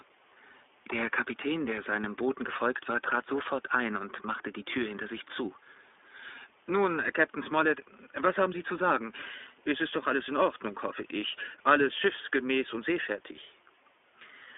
Der Kapitän, der seinem Boten gefolgt war, trat sofort ein und machte die Tür hinter sich zu. Nun, Captain Smollett, was haben Sie zu sagen? Es ist doch alles in Ordnung, hoffe ich, alles schiffsgemäß und seefertig.